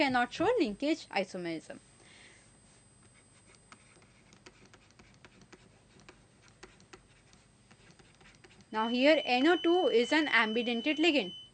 cannot show linkage isomerism. Now here NO2 is an ambidentate ligand.